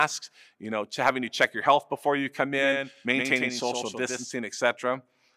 masks, you know, to having to check your health before you come in, maintaining social distancing, et cetera.